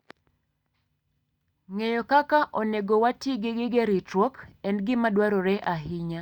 Ng'eyo kaka onego wati gi gige ritruok en gima dwarore ahinya.